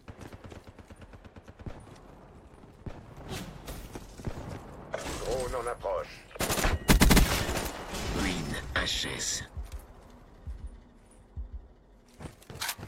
Drone en approche. Ruine HS.